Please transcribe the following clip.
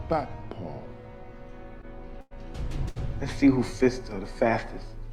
bat paw. Let's see who fists are the fastest.